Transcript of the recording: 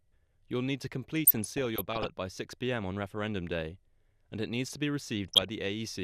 You'll need to complete and seal your ballot by 6 pm on referendum day, and it needs to be received by the AEC